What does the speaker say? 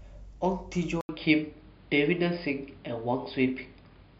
Ong Tjoe Kim Davinder Singh and Wang Sui Pick